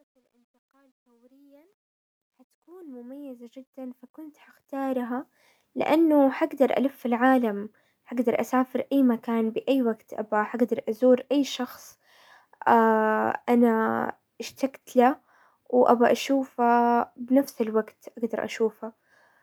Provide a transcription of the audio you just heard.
الانتقال فوريا حتكون مميزة جدا فكنت حختارها، لانه حقدر الف العالم، حقدر اسافر اي مكان باي وقت ابغى، حقدر ازور اي شخص انا اشتقت له وابى اشوفه بنفس الوقت اقدر اشوفه،